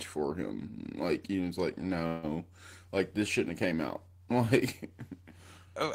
for him. Like he was like, no, like this shouldn't have came out. Like